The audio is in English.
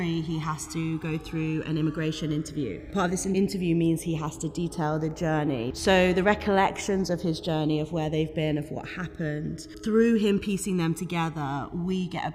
he has to go through an immigration interview. Part of this interview means he has to detail the journey. So the recollections of his journey, of where they've been, of what happened, through him piecing them together, we get a